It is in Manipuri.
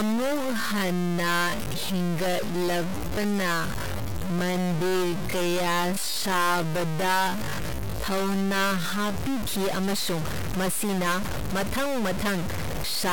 ꯑꯃꯨꯛ ꯍꯟꯅ ꯍꯤꯡꯒꯠꯂꯛꯄꯅ ꯃꯟꯗꯤꯔ ꯀꯌꯥ ꯁꯥꯕꯗ ꯊꯧꯅꯥ ꯍꯥꯞꯄꯤꯈꯤ ꯑꯃꯁꯨꯡ ꯃꯁꯤꯅ ꯃꯊꯪ ꯃꯊꯪ ꯁꯥꯏꯚ